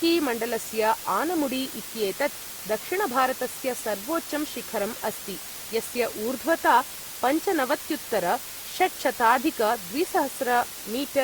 मण्डलस्य आनमुडी इत्येतत् दक्षिणभारतस्य सर्वोच्चं शिखरम् अस्ति, यस्य ऊर्ध्वता पंचनवत्युत्तरषट्शताधिकद्विसहस्र मीटर्